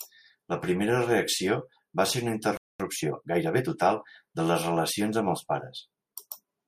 La primera reacció va ser una interrupció gairebé total de les relacions amb els pares.